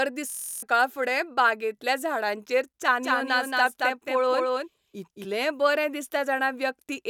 दिसा सकाळफुडें बागेंतल्या झाडांचेर चानयो नाचतात तें पळोवन इतलें बरें दिसता जाणा व्यक्ती